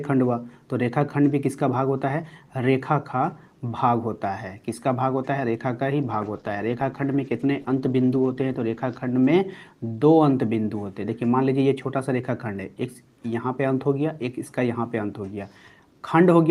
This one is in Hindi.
खंड हुआ तो रेखा खंड भी किसका भाग होता है रेखा का भाग होता है किसका भाग होता है रेखा का ही भाग होता है रेखा खंड में कितने अंत बिंदु होते हैं तो रेखा खंड में दो अंत बिंदु होते हैं देखिए मान लीजिए ये छोटा सा रेखा खंड है एक यहाँ पे अंत हो गया एक इसका यहाँ पे अंत हो गया खंड हो गया